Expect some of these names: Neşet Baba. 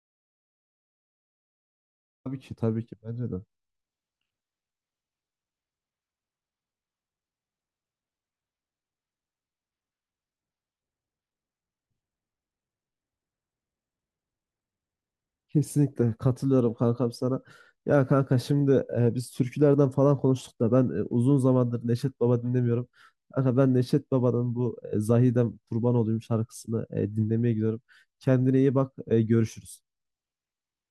Tabii ki. Tabii ki bence de. Kesinlikle katılıyorum kankam sana. Ya kanka şimdi e, biz türkülerden falan konuştuk da ben e, uzun zamandır Neşet Baba dinlemiyorum. Kanka ben Neşet Baba'nın bu e, Zahidem Kurban Olayım şarkısını e, dinlemeye gidiyorum. Kendine iyi bak, e, görüşürüz.